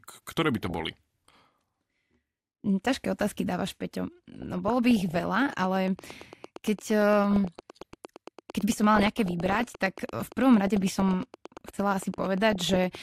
ktoré by to boli? Mm, ťažké otázky dávaš, Peťo. No bolo by ich veľa, ale keď, ehm, keď by som mala nejaké vybrať, tak e, v prvom rade by som chcela asi povedať, že e,